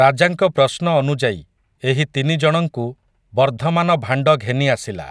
ରାଜାଙ୍କ ପ୍ରଶ୍ନ ଅନୁଯାୟୀ ଏହି ତିନି ଜଣଙ୍କୁ ବର୍ଦ୍ଧମାନ ଭାଣ୍ଡ ଘେନି ଆସିଲା ।